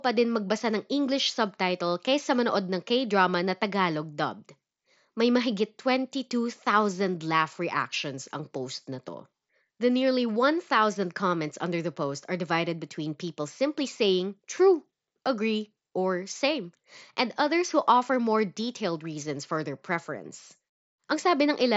pa din magbasa ng English subtitle kaysa manood ng K-drama na Tagalog dubbed. May mahigit 22,000 laugh reactions ang post na to. The nearly 1,000 comments under the post are divided between people simply saying, true, agree, or same, and others who offer more detailed reasons for their preference. Ang sabi ng